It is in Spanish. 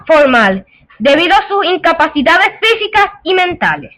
formal debido a sus incapacidades físicas y mentales.